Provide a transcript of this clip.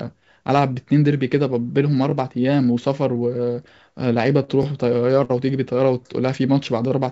العب باتنين ديربي كده ب- بينهم اربع ايام وسفر ولاعيبه تروح بطياره وتيجي بطياره وتقول لها في ماتش بعد اربع